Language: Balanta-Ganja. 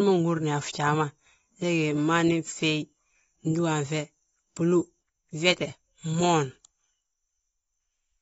ma nhúrni a fjaa ma, we gí fmaani fhiiy gdúhaanŧe, blú, fyete, fmoon.